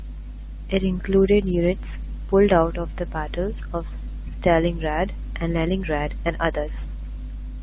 It included units pulled out of the battles of Stalingrad and Leningrad and others.